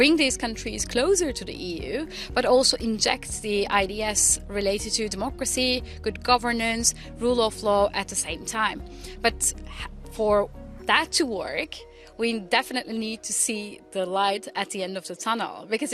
bring these countries closer to the EU, but also inject the ideas related to democracy, good governance, rule of law at the same time. But for that to work, we definitely need to see the light at the end of the tunnel. Because